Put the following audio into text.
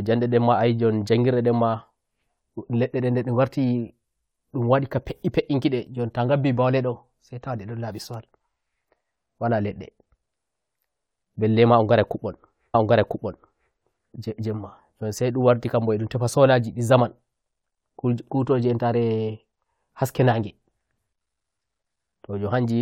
njande nden ma ayi njon njangirde ndenmaleddeden ndede ngartindun wadi ka fe'i fe'in kidenjon ta ngabbi baule ndosai towa nde ndon labi solwal leddebellema ongarai kubbon " je jemma"njon sai ndun warti kadinbo solaji ndi zamankudoji entare haske nageto jon hanji